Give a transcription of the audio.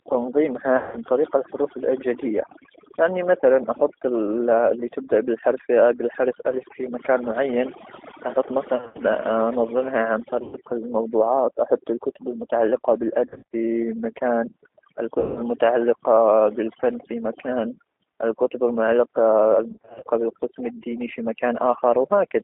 تنظيمها طريق الحروف الابجديه يعني مثلا احط اللي تبدا بالحرف بالحرف الف في مكان معين احط مثلا عن انظمه عن طريق الموضوعات احد الكتب المتعلقه بالادب في مكان الكتب المتعلقه بالفن في مكان الكتب المعلقه المتعلقه بالقسم الديني في مكان اخر وهكذا